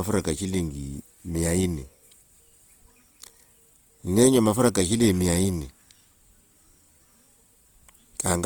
mafura ka shilingi mia nne. Nenywa mafura ka shilingi mia nne